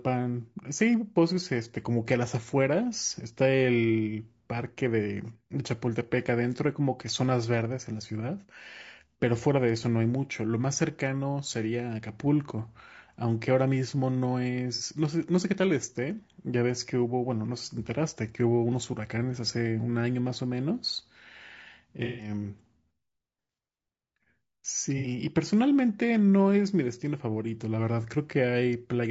Tlalpan. Sí, hay bosques, este, como que a las afueras está el parque de de Chapultepec adentro, hay como que zonas verdes en la ciudad. Pero fuera de eso no hay mucho. Lo más cercano sería Acapulco, aunque ahora mismo no es, no sé, no sé qué tal esté. Ya ves que hubo, bueno, no sé si te enteraste, que hubo unos huracanes hace un año más o menos. Em, sí, y personalmente no es mi destino favorito, la verdad. Creo que hay playas